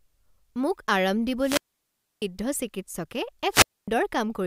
মোক আৰাম সিদ্ধ চিকিৎসকে সুন্দৰ কাম